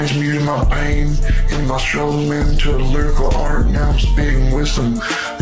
Transmuting my pain and my struggle into a lyrical art. Now I'm spitting wisdom,